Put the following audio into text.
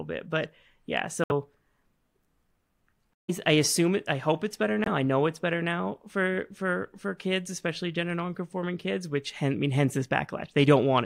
bit. But yeah, so I, I assume it, I hope it's better now. I know it's better now for for for kids, especially gender nonconforming kids, which hen, I mean hence this backlash. They don't want